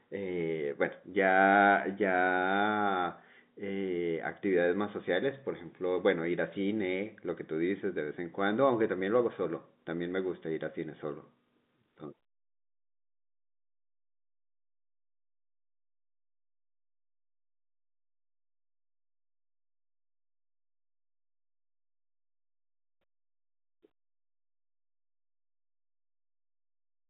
Eh, bueno, ya, ya eh, actividades más sociales, por ejemplo, bueno, ir a cine, lo que tú dices de vez en cuando, aunque también lo hago solo. También me gusta ir a cine solo.